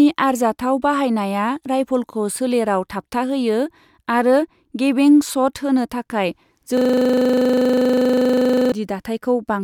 आरजाथाव बाहायनाया राइफलखौ सोलेराव थाबथाहोयो आरो गेबें शट होनो थाखाय गुदि दाथायखौ